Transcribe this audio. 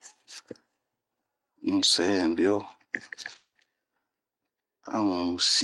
un se hinbii abun, a un siin.